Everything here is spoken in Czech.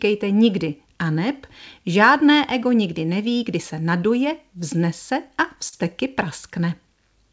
nikdy, a neb žádné ego nikdy neví, kdy se naduje, vznese a vsteky praskne.